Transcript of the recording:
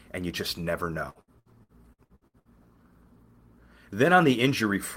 and you just never know. Then on the injury